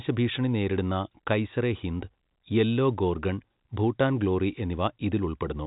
വംശനാശഭീഷണി നേരിടുന്ന കൈസറെ ഹിന്ദ്, യെല്ലോ ഗോർഗൺ, ഭൂട്ടാൻ ഗ്ലോറി എന്നിവ ഇതിൽ ഉൾപ്പെടുന്നു.